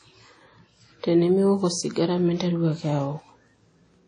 tenemiok osigara minteru ake aok